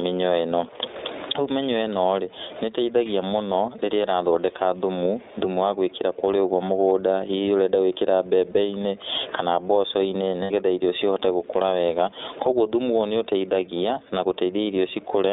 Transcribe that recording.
mĩnyoo ĩnó. Rĩu mĩnyoo ĩno rĩ nĩ ĩteithagia mũno rĩrĩa ĩrathondeka thumu, thumu wa gũĩkĩra kũrĩa mũgũnda hihi ũrenda gũĩkĩra mbembe-inĩ kana mboco-inĩ nĩgetha irio cihote gũkũra wega kwa ũguo thumu ũyũ nĩ ũteithagia na gũteithia irio cikũre